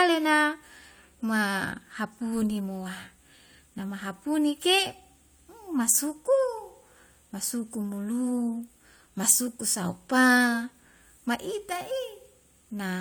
manisalena ma hapuni moa nama hapunike um masuku, masuku molu, masuku saupa maitae na